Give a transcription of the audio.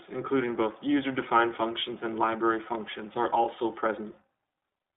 including both user-defined functions and library functions are also present.